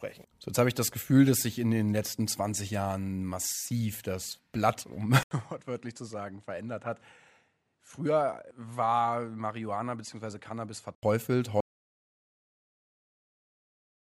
besprechen. So, jetzt habe ich das Gefühl, dass sich in den letzten 20 Jahren massiv das Blatt, um wortwörtlich zu sagen, verändert hat. Früher war Marihuana bzw. Cannabis verteufelt,